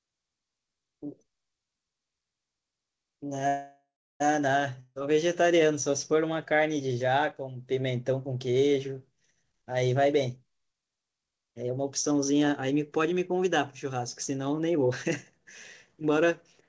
Não, não, sou vegetariano, só se for uma carne de jaca, um pimentão com queijo, aí vai bem. É uma opçãozinha, aí me, pode me convidar pro churrasco, senão nem vou. Embora